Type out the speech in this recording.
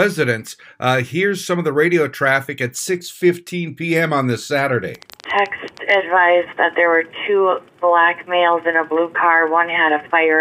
residence. Uh, here's some of the radio traffic at 6.15 p.m. on this Saturday. Text advised that there were two black males in a blue car. One had a firearm